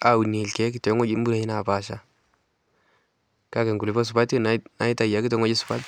pookin naake itumoki anyaaki atipika endaa naa lasima naa peeirem nipik oltarakita nimbelekeny enkulupuoni pee itumoki anyaaki atipika anyaaki atuunisho tenebau enkata enchan. Niaku kaas oleng toorishat kumok oleng ore tolari